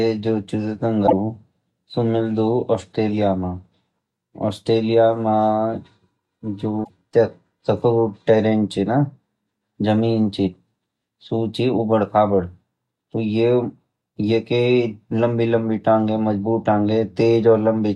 जो चु कंगारू सु मिल्दु ऑस्ट्रेलिया मई ऑस्ट्रोलीअ मई जो ट्रैन ची न जम्मीं ची सु ची उबड़ खाबड़ यैके लम्बी लम्बीलम्बी टंगे मजबूत टंगे तेज़ और ोरलम्बी